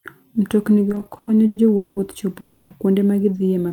Mtoknigo konyo jowuoth chopo kuonde ma gidhiye